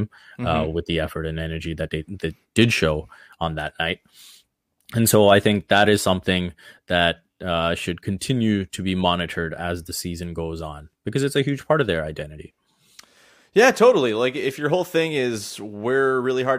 uh, mm-hmm. uh, with the effort and energy that they that did show on that night. And so I think that is something that uh, should continue to be monitored as the season goes on because it's a huge part of their identity. Yeah, totally. Like if your whole thing is we're really hard